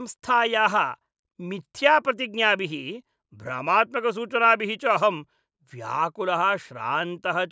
मिथ्याप्रतिज्ञाभिः भ्रमात्मकसूचनाभिः च अहं व्याकुलः श्रान्तः